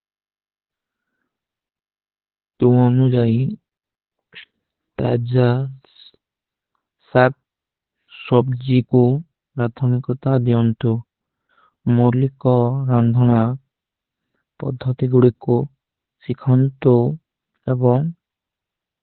ତୁମ ଅନୁଜାଈ ତାଜା। ଶାକ ସବଜୀ କୋ ରାଥମିକତା ଦିଯାଂତୋ ମୌରଲୀ କା ରାଂଧନା ପଢ୍ଧାତି। ଗୁଡୀ କୋ ସିଖାଂତୋ ଏବଂ